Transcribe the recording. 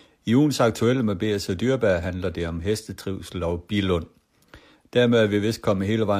I ugens aktuelle med BS og Dyrbær handler det om hestetrivsel og bilund. Dermed er vi vist kommet hele vejen